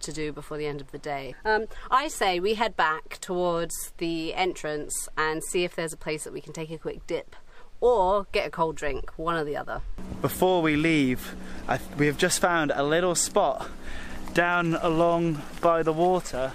to do before the end of the day. Um, I say we head back towards the entrance and see if there's a place that we can take a quick dip or get a cold drink, one or the other before we leave, I, we have just found a little spot down along by the water